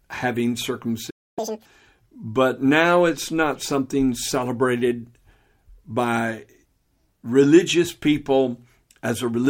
having circumcision. But now it's not something celebrated by religious people as a